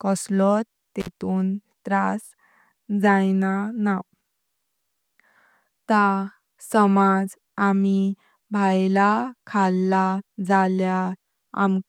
कसली तरी तष्टें त्रास जायना न्हय। तात सामजां आमी भायल खल्ला जल्यान आमका